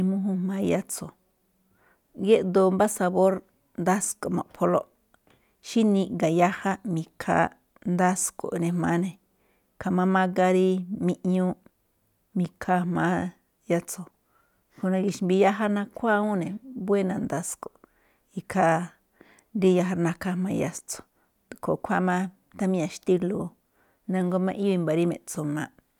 múj́úun jma̱á yatso̱, geꞌdoo mbá sabór, ndasko̱ꞌ ma̱ꞌpholóꞌ, xí niꞌga̱ yaja mi̱khaa, ndasko̱ꞌ ne̱ jma̱á ne̱, i̱kha̱a̱ máꞌ mágá rí miꞌñuu mi̱khaa jma̱á yatso̱, a̱ꞌkhue̱n na̱gi̱xmbi̱i̱ yaja nakhuáa awúun ne̱ buéna̱ ndasko̱ꞌ ne̱, ikhaa ri yaja nakhaa jma̱á yatso̱, a̱ꞌkhue̱n ikhuáa máꞌ, tháan míña̱ xtílo̱ꞌ, na̱nguá máꞌ eꞌyóo rí me̱ꞌtso maaꞌ.